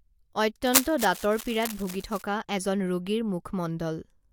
অত্যন্ত দাঁতৰ পীড়াত ভুগি থকা এজন ৰোগীৰ মুখমণ্ডল